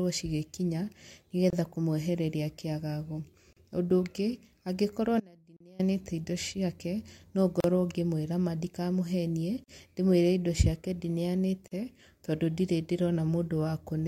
cigĩkinya, nĩgetha kũmũehereria kĩagago. Ũndũ ũngĩ, angĩkorwo ndineanĩte indo ciake, no ngorwo ngĩmũĩra ma ndikamũhenie, ndĩmũĩre indo ciake ndineanĩte, tondũ ndirĩ ndĩrona mũndũ wa kũne,